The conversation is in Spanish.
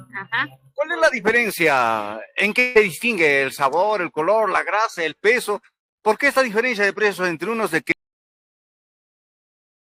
¿Cuál es la diferencia? ¿En qué distingue el sabor, el color, la grasa, el peso? ¿Por qué esta diferencia de precios entre unos de que